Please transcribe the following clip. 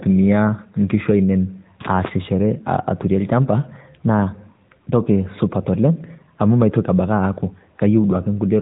naitumia nkishu ainen aasichore aturie lshampa naa ntoki supat oleng amu maitoki abaki aaaku kayeu duake nkulie